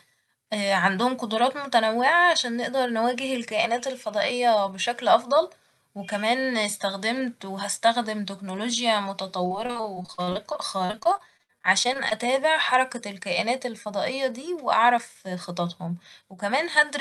عندهم قدرات متنوعة عشان نقدر نواجه الكائنات الفضائية بشكل أفضل وكمان استخدمت وهستخدم تكنولوجيا متطورة وخالقة- خارقة عشان أتابع حركة الكائنات الفضائية دي وأعرف خططهم ،وكمان